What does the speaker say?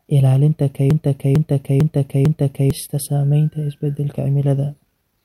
Ilaalinta kaymaha dhimista saamaynta isbeddelka cimilada.